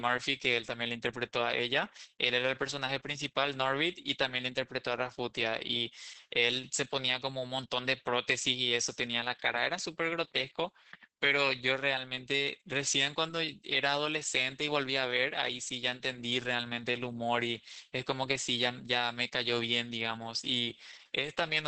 Murphy, que él también le interpretó a ella. Él era el personaje principal, Norbit, y también le interpretó a Rasputia. Él se ponía como un montón de prótesis y eso tenía la cara, era súper grotesco, pero yo realmente recién cuando era adolescente y volví a ver, ahí sí ya entendí realmente el humor y es como que sí, ya, ya me cayó bien, digamos, y es también